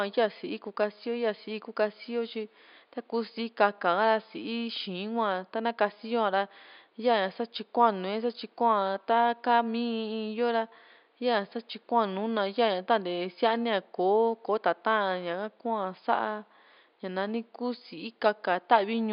ya si´i ku kasi yo ya si´i i´kuu kasi yo tyi taku si´i ka´ka ra si´i xii´n hua tana kasiyo a´ra yaña sá tyiko´a nuué sa tyiko´a ta ka´a mi in in yo ra ya satyikoá nùù na yaa ña tante síani´a kò´o kò´o tata´n a ñaka kua sá ña nani ku si´i ka´ka tavi